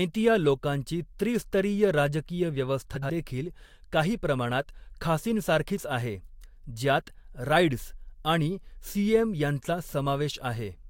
जैंतिया लोकांची त्रिस्तरीय राजकीय व्यवस्था देखील काही प्रमाणात खासींसारखीच आहे, ज्यात राईड्स आणि स्यिएम यांचा समावेश आहे.